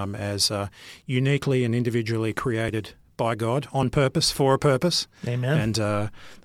um, as uh, uniquely and individually created by God on purpose for a purpose. Amen. And uh,